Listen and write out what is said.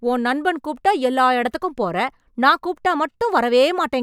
உன் நண்பன் கூப்ட்டா எல்லா எடத்துக்கும் போறே... நான் கூப்ட்டா மட்டும் வரவேமாட்டேங்கறே...